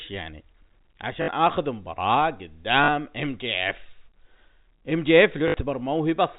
يعني؟ عشان اخذ مباراه قدام ام جي اف ام جي اف يعتبر موهبه